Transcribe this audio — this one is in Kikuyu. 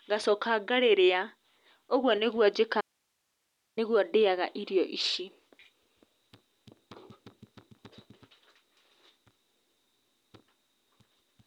ngacoka ngarĩrĩa. Ũguo nĩguo njĩkaga nĩguo ndĩaga irio ici.